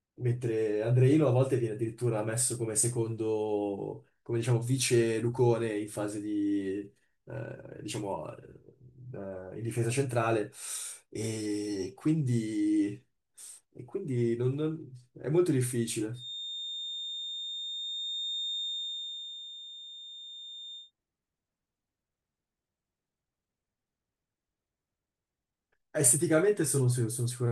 mentre Andreino a volte viene addirittura messo come secondo, come diciamo, vice Lucone in fase di, eh, diciamo, eh, in difesa centrale. E quindi, e quindi non- non- è molto difficile. Esteticamente sono, sì, sono sicuramente